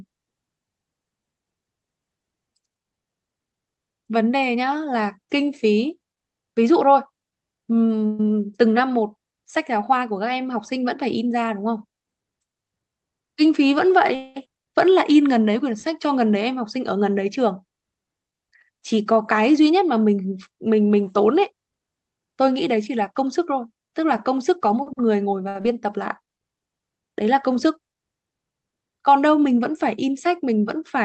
vấn đề nhá là kinh phí ví dụ thôi ừm, từng năm một sách giáo khoa của các em học sinh vẫn phải in ra đúng không kinh phí vẫn vậy vẫn là in gần đấy quyển sách cho gần đấy em học sinh ở gần đấy trường chỉ có cái duy nhất mà mình mình mình tốn ấy tôi nghĩ đấy chỉ là công sức thôi tức là công sức có một người ngồi và biên tập lại đấy là công sức còn đâu mình vẫn phải in sách mình vẫn phải